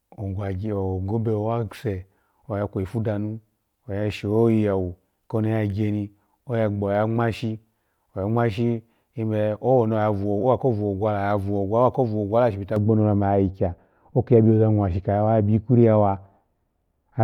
ogobe, oya kwefu danu, oya shiga wu koni oya gyeni, oya gbo oya ngwashi, ebe oya vu ogwa owo ko vu ogwulo oya shibita gbono me oya yi gya oki yabiza kwashika yawa, oya bikwin ya wa